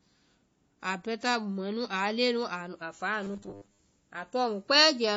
a pɛɛ ta mɔɛ nu, aa leŋɛ a fáa aa nu to, a tɔɔ mu kpɛɛ je-